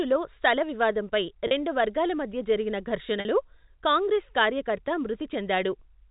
స్థల వివాదంపై, రెండు వర్గాల మధ్య జరిగిన ఘర్షణలో, కాంగ్రెస్ కార్యకర్త మృతి చెందాడు.